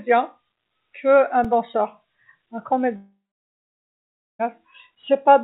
على رقاص، كوميدي الناس مشي